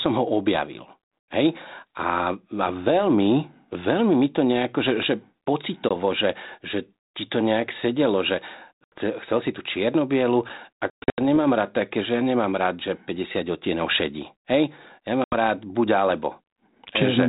som ho objavil. Hej? A, a veľmi, veľmi mi to nejako, že, že pocitovo, že, že ti to nejak sedelo, že chce, chcel si tú čierno-bielu, akože ja nemám rád také, že ja nemám rád, že 50 odtienov šedí. Hej? Ja mám rád buď alebo. Černobiel,